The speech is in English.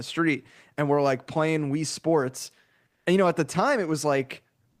street, and we're like playing Wii Sports, and you know, at the time it was like,